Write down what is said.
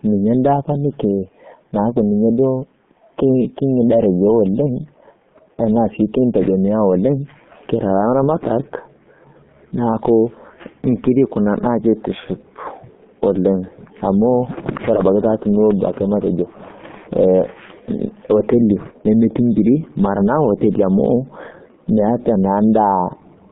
ninye opa endaa naaku ninye duo king'idare iiyiok oleng' anaa sii kintegemea oleng' kira naa ilairamatak. Neaku inkiri Kuna naake neitiship oleng' amu, Kore ebaiki tiniyou taa matejo oteli nemetii inkirik, mera naa oteli amuu meata naa